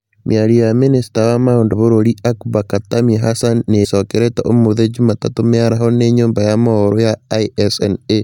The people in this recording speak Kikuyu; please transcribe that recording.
Mĩario ya minista wa maũndũ wa bũrũri Akbar Khatami Hassan nĩĩcokerirwo ũmũthĩ jumatatũ mĩaraho nĩ nyũmba ya mohoro ya ISNA